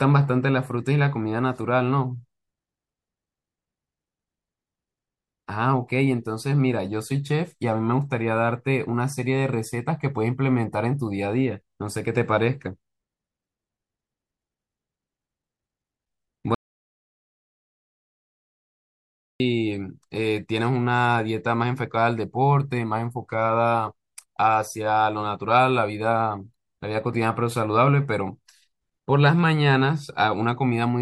bastante las frutas y la comida natural, ¿no? Ah, ok, entonces mira, yo soy chef y a mí me gustaría darte una serie de recetas que puedes implementar en tu día a día. No sé qué te parezca. Bueno, si eh, tienes una dieta más enfocada al deporte, más enfocada hacia lo natural, la vida, la vida cotidiana pero saludable, pero por las mañanas, a una comida muy